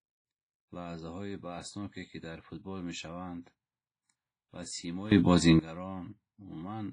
лаҳзаҳои баҳсноке, ки дар футбол мешаванд ва симои бозингарон, умуман